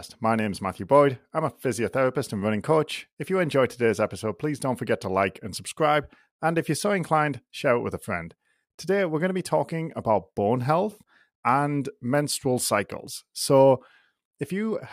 My name is Matthew Boyd. I'm a physiotherapist and running coach. If you enjoyed today's episode, please don't forget to like and subscribe. And if you're so inclined, share it with a friend. Today, we're going to be talking about bone health and menstrual cycles. So, if you